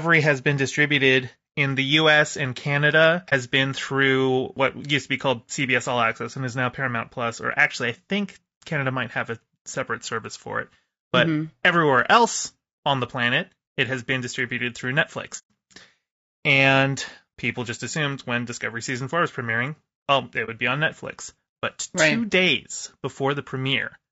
has been distributed in the US and Canada has been through what used to be called CBS All Access and is now Paramount Plus, or actually, I think Canada might have a separate service for it. But mm-hmm. everywhere else on the planet, it has been distributed through Netflix. And people just assumed when Discovery Season 4 was premiering, um, it would be on Netflix. But two right. days before the premiere,